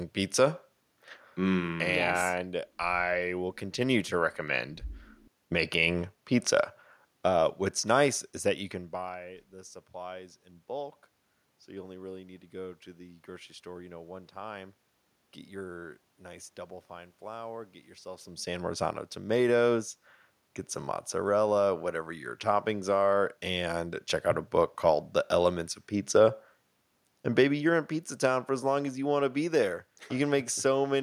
pizza. Mm, and yes. I will continue to recommend making pizza. Uh, what's nice is that you can buy the supplies in bulk. So you only really need to go to the grocery store, you know, one time, get your nice double fine flour, get yourself some San Marzano tomatoes, get some mozzarella, whatever your toppings are, and check out a book called The Elements of Pizza. And baby, you're in Pizza Town for as long as you want to be there. You can make so many